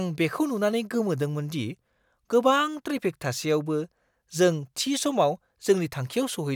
बेखौ नुनानै गोमोदोंमोन दि गोबां ट्रेफिक थासेयावबो, जों थि समाव जोंनि थांखिआव